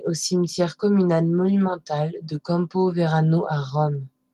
au Cimetière communal monumental de Campo Verano à Rome.